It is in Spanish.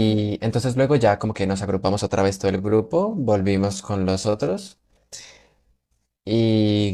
Y entonces luego ya como que nos agrupamos otra vez todo el grupo, volvimos con los otros. Y